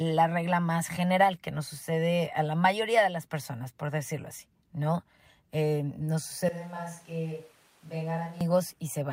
la regla más general que nos sucede a la mayoría de las personas, por decirlo así, ¿no? Eh, no sucede más que vengan amigos y se